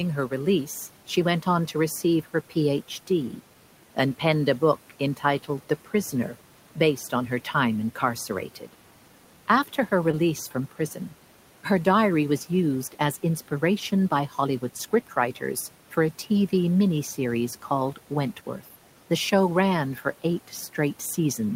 her release, she went on to receive her PhD and penned a book entitled The Prisoner, based on her time incarcerated. After her release from prison, her diary was used as inspiration by Hollywood scriptwriters for a TV miniseries called Wentworth. The show ran for eight straight seasons,